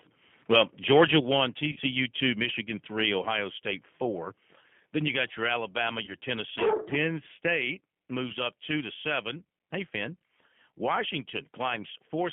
Well, Georgia one, TCU two, Michigan three, Ohio State four. Then you got your Alabama, your Tennessee, Penn State moves up two to seven. Hey, Finn. Washington climbs four